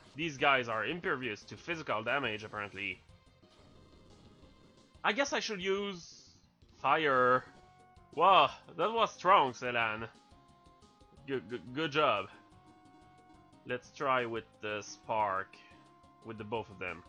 these guys are impervious to physical damage, apparently. I guess I should use fire. Wow, that was strong, Selan. Good, good, good job. Let's try with the spark, with the both of them.